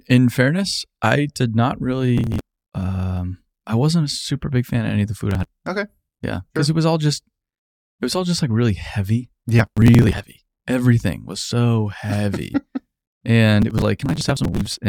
in fairness i did not really um i wasn't a super big fan of any of the food i had okay yeah, because sure. it was all just it was all just like really heavy. Yeah. Really heavy. Everything was so heavy. and it was like, can I just have some leaves?